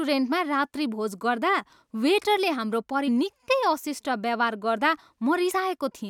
रेस्टुरेन्टमा रात्रिभोज गर्दा वेटरले हाम्रो परिवारसँग निकै अशिष्ट व्यवहार गर्दा म रिसाएको थिएँ।